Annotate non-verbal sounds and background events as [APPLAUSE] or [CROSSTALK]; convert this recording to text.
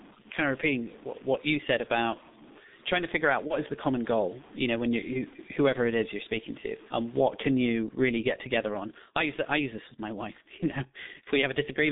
kind of repeating what, what you said about trying to figure out what is the common goal you know when you whoever it is you're speaking to and what can you really get together on i use that i use this with my wife [LAUGHS] you know if we have a disagreement